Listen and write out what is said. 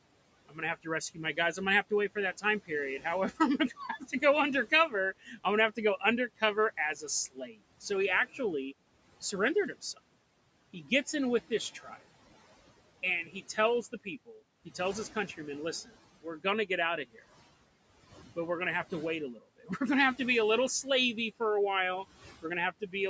I'm gonna have to rescue my guys. I'm gonna have to wait for that time period. However, I'm gonna have to go undercover. I'm gonna have to go undercover as a slave. So he actually surrendered himself. He gets in with this tribe and he tells the people, he tells his countrymen, listen, we're going to get out of here, but we're going to have to wait a little bit. We're going to have to be a little slavey for a while. We're going to have to be a